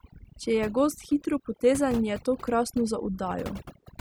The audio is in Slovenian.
Če je gost hitropotezen, je to krasno za oddajo.